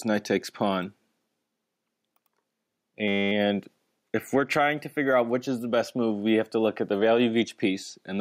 knight takes pawn. And if we're trying to figure out which is the best move, we have to look at the value of each piece. And the